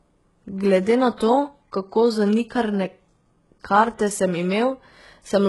Glede na to, kako zanikrne karte sem imel, sem